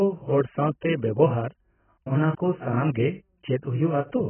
ᱠᱚ, ᱦᱚᱲ ᱥᱟᱣᱛᱮ ᱵᱮᱵᱚᱦᱟᱨ, ᱚᱱᱟ ᱠᱚ ᱥᱟᱱᱟᱢ ᱜᱮ ᱪᱮᱫ ᱦᱩᱭᱩᱜᱼ᱾ ᱛᱚ,